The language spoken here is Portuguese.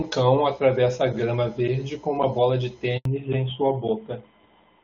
cão atravessa a grama verde com uma bola de tênis em sua boca.